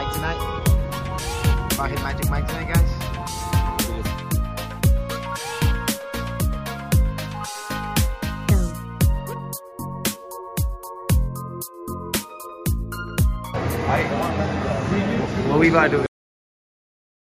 Mike tonight. If I hit Magic Mike tonight, guys. What we about to do,